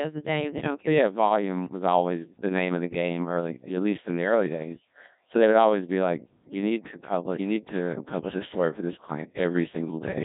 a day, they don't. yeah, volume was always the name of the game early, at least in the early days. So they would always be like, you need to publish you need to publish a story for this client every single day